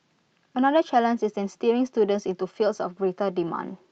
another challenge is in steering students into fields of greater demand